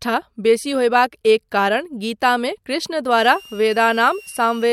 बेसी होयबाक एक कारण गीतामे कृष्णद्वारा वेदानां